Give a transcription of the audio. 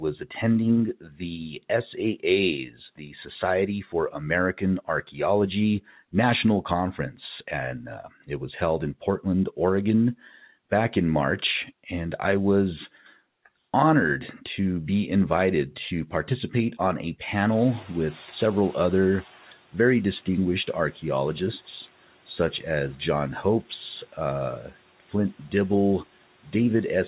was attending the SAA's, the Society for American Archaeology National Conference, and uh, it was held in Portland, Oregon back in March, and I was honored to be invited to participate on a panel with several other very distinguished archaeologists, such as John Hoopes, uh, Flint Dibble, David S.